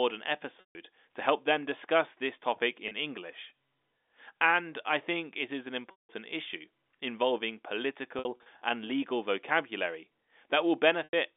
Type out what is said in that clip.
an episode to help them discuss this topic in English. And I think it is an important issue involving political and legal vocabulary that will benefit